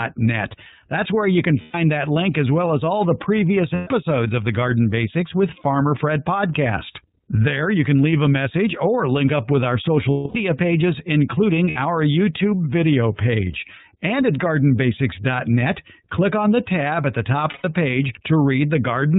That's where you can find that link as well as all the previous episodes of the Garden Basics with Farmer Fred podcast. There, you can leave a message or link up with our social media pages, including our YouTube video page. And at gardenbasics.net, click on the tab at the top the page to read the Garden